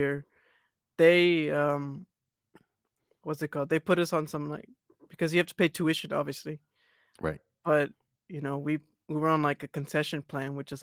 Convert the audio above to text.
here, they um what's it called? They put us on some like because you have to pay tuition, obviously. Right. But you know, we we were on like a concession plan, which is